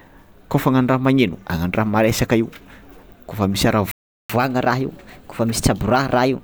kôfa hagnagno raha magneno hagnano raha maresaka io, kôfa misy haravoàgna raha io, kôfa misy tsaboraha raha io